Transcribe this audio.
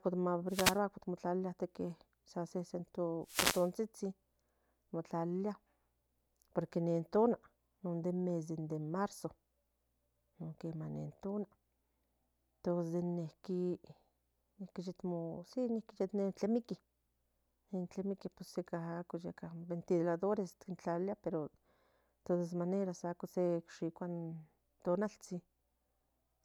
o abrigarua sequi no cotón motlalilia non me de marzo non quema nen tona tos de niqui ne tlemiqui pues yeka ajo ventiladores pero de todas maneras ako shikua in tonaltsin